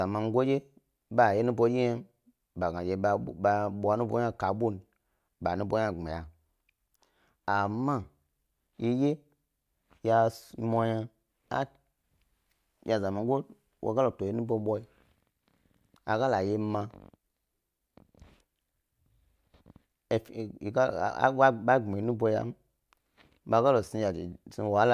zamago dye ɓa ye nubo dye knam bag a wuba dye kpnaya amma yi dye ya mwa yna ya zamagoyi ga to yi nubo bwayi, a ga layi ma, ba kpna yi nubo yam, bag a lo snu wahala